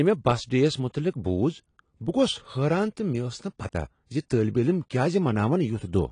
مےٚ بس ڈے یس متعلق بوز بہٕ گوس حیران تہٕ مےٚ ٲس نہٕ پتا زِ طٲلب علم کیازِ مناون یُتھ دۄہ ۔